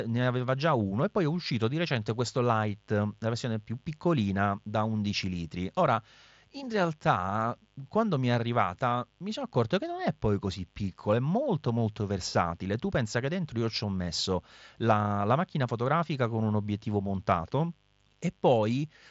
ne, aveva già uno e poi è uscito di recente questo light, la versione più piccolina da 11 litri. Ora, in realtà, quando mi è arrivata, mi sono accorto che non è poi così piccolo, è molto molto versatile. Tu pensa che dentro io ci ho messo la, la macchina fotografica con un obiettivo montato e poi